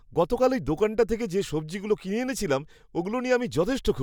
গতকাল ওই দোকানটা থেকে যে সবজিগুলো কিনে এনেছিলাম, ওগুলো নিয়ে আমি যথেষ্ট